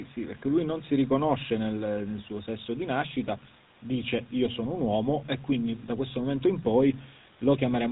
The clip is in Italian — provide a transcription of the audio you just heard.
sì, perché lui non si riconosce nel, nel, suo sesso di nascita, dice io sono un uomo e quindi da questo momento in poi lo chiameremo